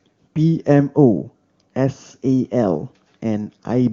P M O S A L and I